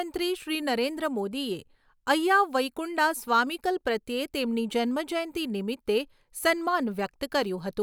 શ્રી નરેન્દ્ર મોદીએ અય્યા વૈઈકુંડા સ્વામીકલ પ્રત્યે તેમની જન્મ જયંતી નિમિતે સન્માન વ્યક્ત કર્યું હતું.